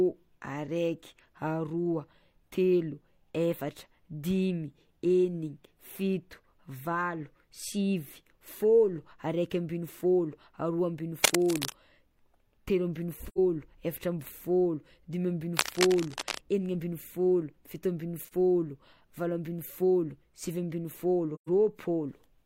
araiky, aroa, telo, efatra, dimy, eniny, fito, valo, sivy, fôlo, araika ambin'ny fôlo, telo ambin'ny fôlo, dimy ambin'ny fôlo, eniny ambin'ny fôlo, fito ambin'ny fôlo, valo ambin'ny fôlo, sivy ambin'ny fôlo, rôpôlo.